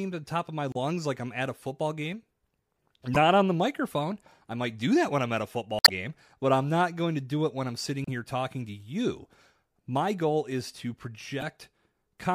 to the top of my lungs like I'm at a football game? Not on the microphone. I might do that when I'm at a football game, but I'm not going to do it when I'm sitting here talking to you. My goal is to project